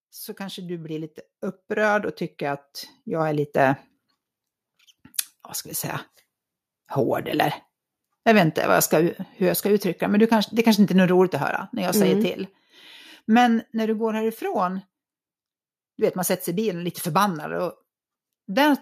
så kanske du blir lite upprörd och tycker att jag är lite, vad ska vi säga, hård eller jag vet inte vad jag ska, hur jag ska uttrycka men du kanske, det kanske inte är något roligt att höra när jag säger mm. till. Men när du går härifrån, du vet man sätter sig i bilen lite förbannad och där